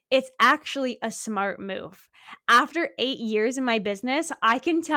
It's actually a smart move. After eight years in my business, I can tell